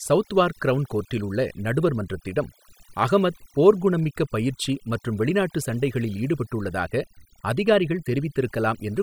Southwark Crown கோர்ட்டில் உள்ள நடுவர் மன்றத்திடம், அஹ்மத் போர்க்குணமிக்க பயிற்சி மற்றும் வெளிநாட்டு சண்டைகளில் ஈடுபட்டுள்ளதாக அதிகாரிகள் தெரிவித்திருக்கலாம் என்று